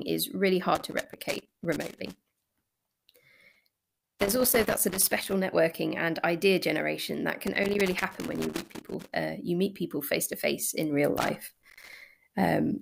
is really hard to replicate remotely. There's also that sort of special networking and idea generation that can only really happen when you meet people, uh, you meet people face to face in real life. Um,